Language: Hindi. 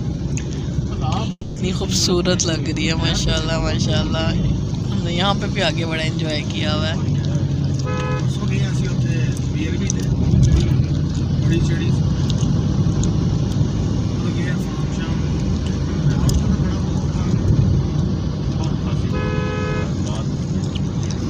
इतनी खूबसूरत लग रही है माशाल्लाह माशाल्लाह हमने यहाँ पे भी आगे बड़ा एंजॉय किया हुआ है